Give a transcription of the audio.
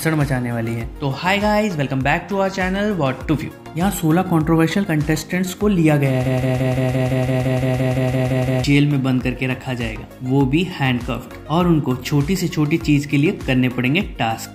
भसड़ मचाने वाली है तो hi guys welcome back to our channel what to view यहाँ सोलह कॉन्ट्रोवर्शियल कंटेस्टेंट्स को लिया गया जेल में बंद करके रखा जाएगा वो भी हैंड और उनको छोटी से छोटी चीज के लिए करने पड़ेंगे टास्क